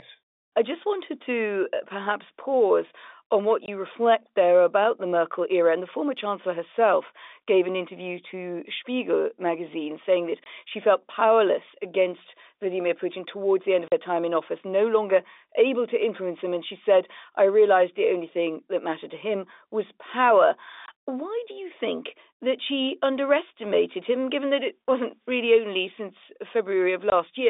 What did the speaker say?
I just wanted to uh, perhaps pause on what you reflect there about the Merkel era. And the former chancellor herself gave an interview to Spiegel magazine saying that she felt powerless against Vladimir Putin towards the end of her time in office, no longer able to influence him. And she said, I realized the only thing that mattered to him was power. Why do you think that she underestimated him, given that it wasn't really only since February of last